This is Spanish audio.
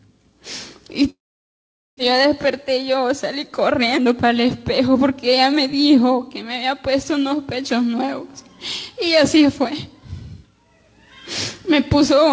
entonces yo desperté yo salí corriendo para el espejo porque ella me dijo que me había puesto unos pechos nuevos. Y así fue me puso